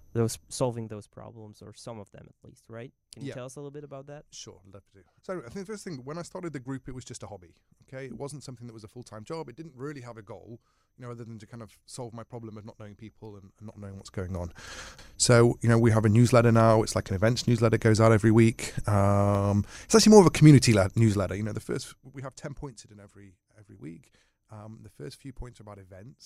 those solving those problems or some of them at least right can you yeah. tell us a little bit about that sure love to so i think the first thing when i started the group it was just a hobby okay it wasn't something that was a full-time job it didn't really have a goal you know other than to kind of solve my problem of not knowing people and, and not knowing what's going on so you know we have a newsletter now. It's like an events newsletter goes out every week. Um, it's actually more of a community la- newsletter. You know the first we have ten points in every every week. Um, the first few points are about events.